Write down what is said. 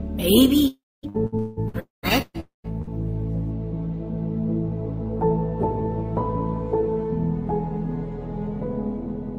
Baby? Protect?